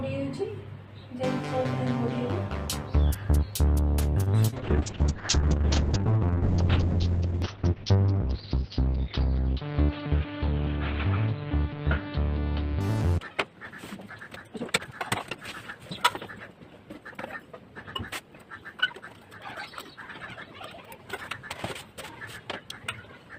energy